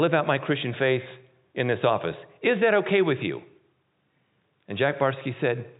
live out my Christian faith in this office. Is that okay with you? And Jack Barsky said,